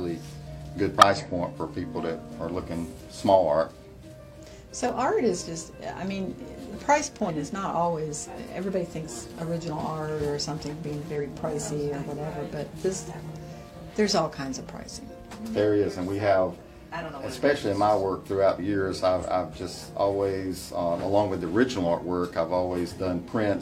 really good price point for people that are looking small art. So art is just, I mean, the price point is not always, everybody thinks original art or something being very pricey or whatever, but this, there's all kinds of pricing. There is, and we have, especially in my work throughout the years, I've, I've just always, uh, along with the original artwork, I've always done prints